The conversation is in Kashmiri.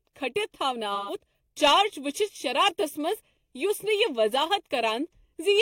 کھٔٹتھ تھاونہٕ آمت چارج وچھتھ شرارتس منٛز، یس نہٕ یہ وضاحت کران ز یہ